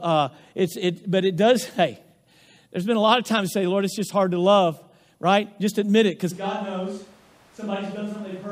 uh, it's it, but it does. Hey, there's been a lot of times say, Lord, it's just hard to love, right? Just admit it, because God knows somebody's done something, they've